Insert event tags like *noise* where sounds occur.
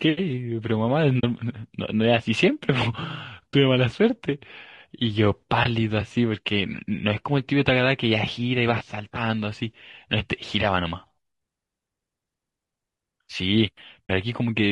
qué, y yo, pero mamá, no, *laughs* no, no es así siempre, po. *laughs* Tuve mala suerte. Y yo pálido así, porque n- no es como el tibio Takada que ya gira y va saltando así. No, este giraba nomás. Sí, pero aquí como que